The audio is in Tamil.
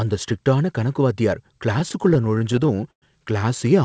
அந்த ஸ்ட்ரிக்டான கணக்கு வாத்தியார் கிளாசுக்குள்ள நுழைஞ்சதும் கிளாசே